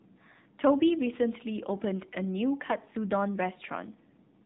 Tobi recently opened a new Katsudon restaurant